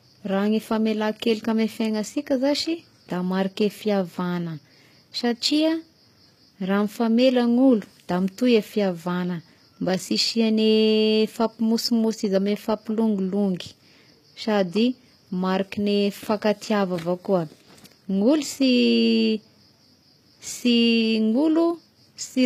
Raha ny famelan-keloka amign'ny fiaignatsika zashy da marike fihavagna satria raha mifamela n'olo da mitohy e fihavagna mba sy hisiagny fampimosimosy izy ame mifampilongilongy sady mariky ny fifankatiavà avao koa, ny olo sy sy-n'olo sy